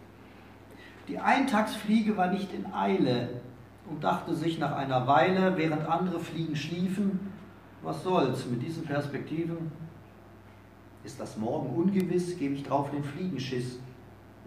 Die Eintagsfliege war nicht in Eile und dachte sich nach einer Weile, während andere Fliegen schliefen, was soll's, mit diesen Perspektiven ist das Morgen ungewiss, gebe ich drauf den Fliegenschiss,